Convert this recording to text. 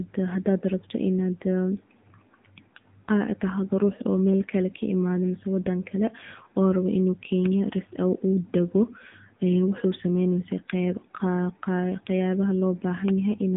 hadad rabtoh ina, atahay rux malkle ka imada masah wadankle oo raboh inu kenyada rasmi udago wuxu samayni masah qab qabaha lobahanyahay ina